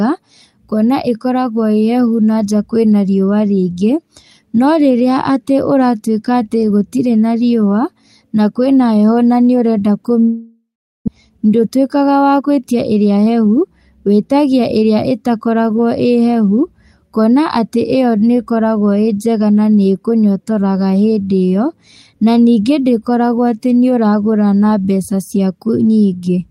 kuona ĩkoragwo ĩ hehu na nja kwĩna riũa rĩingĩ, no rĩrĩa atĩ ũratuĩka atĩ gũtirĩ na riũa, na kwĩna heho na nĩũrenda kũmĩnyua, ndũtuĩkaga wa gwĩtia ĩrĩa hehu, wĩtagia ĩrĩa ĩtakoragwo ĩ hehu, kuona atĩ ĩyo nĩkoragwo ĩ njega na nĩ ĩkũnyotoraga hĩndĩ ĩyo, na ningĩ ndĩkoragwo atĩ nĩũragũra na mbeca ciaku nyingĩ.